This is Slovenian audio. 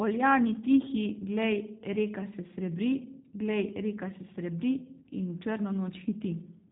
poljani tihi, glej, reka se srebri, glej, reka se srebri in v črno noč hiti.